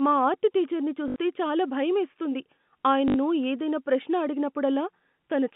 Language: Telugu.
మా ఆర్ట్ టీచర్ని చూస్తే చాలా భయమేస్తుంది. ఆయనను ఏదైనా ప్రశ్న అడిగినప్పుడల్లా, తన